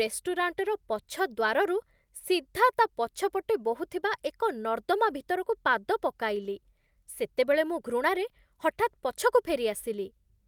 ରେଷ୍ଟୁରାଣ୍ଟର ପଛ ଦ୍ୱାରରୁ ସିଧା ତା'ପଛପଟେ ବହୁଥିବା ଏକ ନର୍ଦ୍ଦମା ଭିତରକୁ ପାଦ ପକାଇଲି, ସେତେବେଳେ ମୁଁ ଘୃଣାରେ ହଠାତ୍ ପଛକୁ ଫେରିଆସିଲି।